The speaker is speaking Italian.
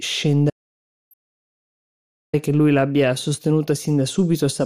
scendere che lui l'abbia sostenuta sin da subito